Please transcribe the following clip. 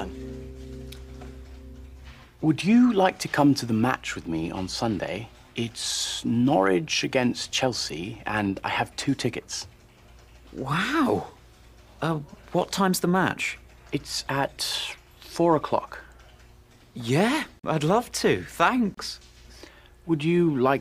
Would you like to come to the match with me on Sunday? It's Norwich against Chelsea, and I have two tickets. Wow. Uh, what time's the match? It's at four o'clock. Yeah, I'd love to. Thanks. Would you like